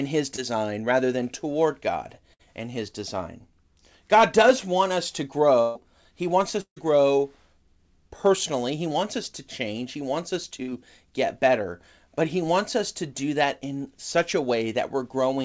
and his design rather than toward God and his design. God does want us to grow. He wants us grow personally. He wants us to change. He wants us to get better. But he wants us to do that in such a way that we're growing